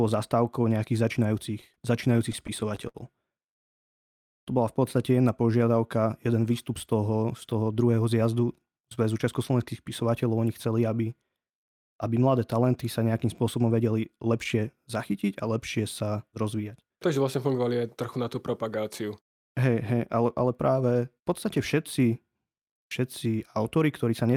zastávkou nejakých začínajúcich, začínajúcich spisovateľov. To bola v podstate jedna požiadavka, jeden výstup z toho, z toho druhého zjazdu Zväzu československých spisovateľov. Oni chceli, aby, aby mladé talenty sa nejakým spôsobom vedeli lepšie zachytiť a lepšie sa rozvíjať. Takže vlastne fungovali aj trochu na tú propagáciu. Hej, hej, ale, ale práve v podstate všetci, všetci autory, ktorí sa